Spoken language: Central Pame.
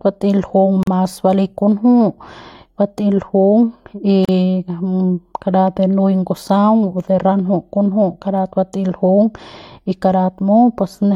bat'ey ljung mas bali kunju bat'ey ljung y karat de lu'uey ngusaung o de ranju kunju karat bat'ey ljung y karat mut pus